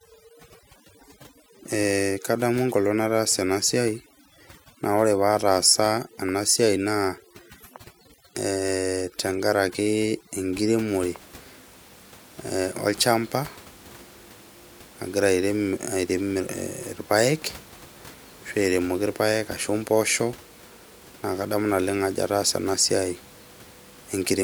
Ee kadamu enkolong nataasa ena siai naa ore paatasa ena siai naa ee tenkaraki enkiremore olchamba agira airem , airem irpaek, ashu airemoki irpaek, impoosho, naa kadamu naleng ajo ataasa ena siai enkiremore.